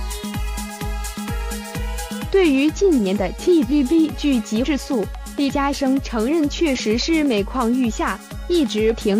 对于近年的 T V B 剧集质素，李嘉声承认确实是每况愈下，一直停